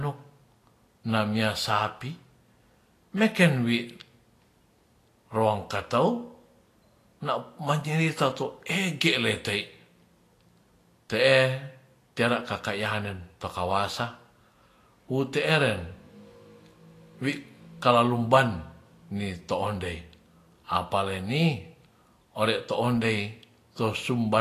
nam miya'sapi meken wi ronkatou nau majeris sato'e gele te'i te'e tera kakayanen to kawasa wutu'eren wi' kalalumban ni'to ondei apaleni ore'to ondei tousmbanua